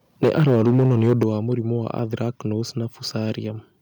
Nĩ arũaru mũno nĩ ũndũ wa mũrimũ wa anthracnose na fusarium.